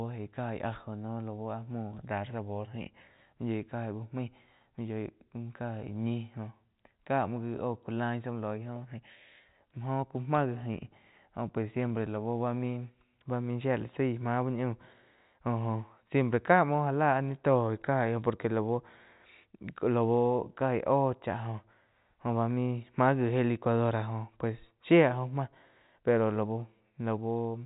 eig kaí ajo noh lau áh muo dar sabor muo yói caig úh maíh, muoh yoih caig ñi joh cá muo gi óh ku laín joh ku máh gi jaín óh pues siempre laau bá main shía lá zaíh máh bu ñi aum jo-jo siempre ká muo já láh ni toi caig por que lauh-lauh kaíg óh chá jóh bá má gi éh licuadora pues shía óh máh pero lau-lau